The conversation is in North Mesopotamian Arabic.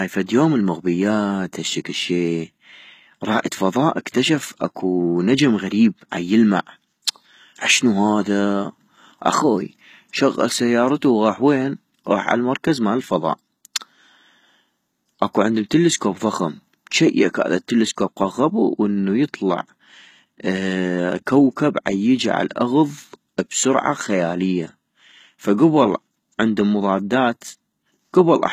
فد يوم المغبيات هشكل شي ، رائد فضاء اكتشف اكو نجم غريب عيلمع، اشنو هذا ؟ اخوي شغل سيارتو وغاح وين ، غاح عالمركز مال فضاء، اكو عندم تلسكوب ضخم ، جيك هذا التلسكوب قغبو وانو يطلع كوكب عيجي عالاغض بسرعة خيالية ، فكبل عندك مضادات كبل